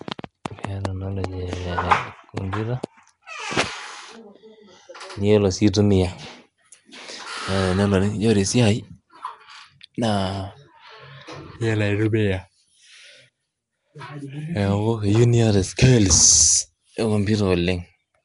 niyiolo sii aitumiya naa iyiolo aitumia neeku keyieu niyata skills ekompuita oleng'.